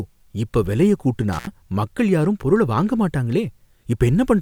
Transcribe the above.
இப்ப விலையக் கூட்டுனா மக்கள் யாரும் பொருள வாங்கமாட்டாங்களே, இப்ப என்ன